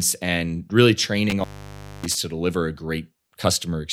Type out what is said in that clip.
and really training to deliver a great customer